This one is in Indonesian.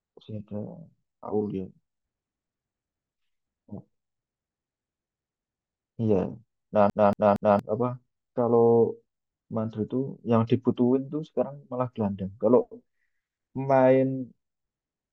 saya ada aku lihat iya nah anu apa kalau Madrid tuh yang dibutuhin tuh sekarang malah gelandang kalau main